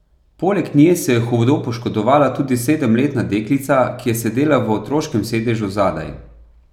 Poleg nje se je hudo poškodovala tudi sedemletna deklica, ki je sedela v otroškem sedežu zadaj.